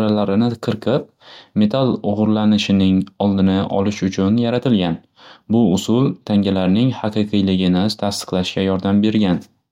qirralarini qirqib metal oldini olish uchun yaratilgan. Bu usul tangalarning haqiqiyligini tasdiqlashga yordam bergan.